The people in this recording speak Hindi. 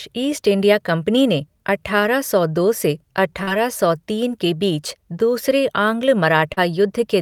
ईस्ट इंडिया कंपनी ने अट्ठारह सौ दो से अट्ठारह सौ तीन के बीच दूसरे आंग्ल मराठा युद्ध के